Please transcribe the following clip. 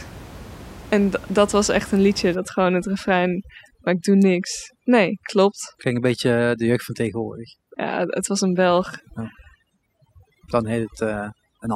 En dat was echt een liedje, dat gewoon het refrein, maar ik doe niks. Nee, klopt. Klinkt een beetje eh, de jeugd van tegenwoordig. Ja, het was een Belg. Dan heet het eh, een